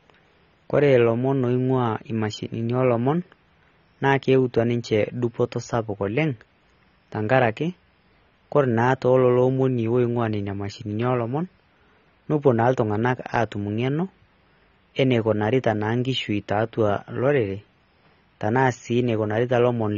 Ore ilomon oing'waa imashinini oolomon